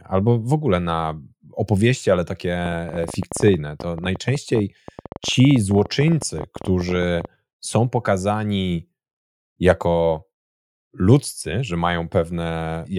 albo w ogóle na opowieści, ale takie e, fikcyjne, to najczęściej ci złoczyńcy, którzy są pokazani jako ludzcy, że mają pewne